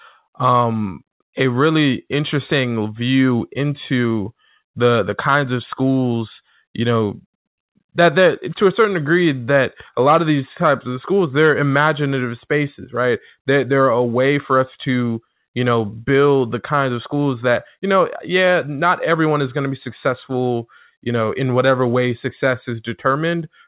um a really interesting view into the the kinds of schools you know that that to a certain degree that a lot of these types of schools they're imaginative spaces right they they're a way for us to you know build the kinds of schools that you know yeah not everyone is going to be successful you know in whatever way success is determined